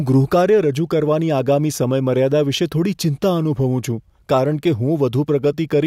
ગૃહકાર્ય રજૂ કરવાની આગામી સમયમર્યાદા વિશે થોડી ચિંતા અનુભવું છું કારણ કે હું વધુ પ્રગતિ કરી